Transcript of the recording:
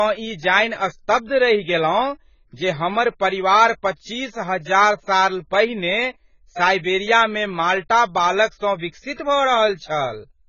ई जानि स्तब्ध रहि गेलहुँ जे हमर परिवार पच्चीस हजार साल पहिने साइबेरियामे माल्टा बालकसँ विकसित भऽ रहल छल।